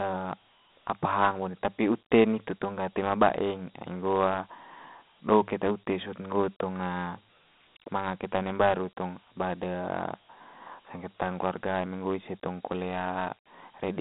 apa hang tapi ute nitu tong ga toe ma baeng ai nggo do keta ute sot nggo tong manga keta one mbaru tong ba de sangge'r taung keluarga eme nggo ise tong kole rede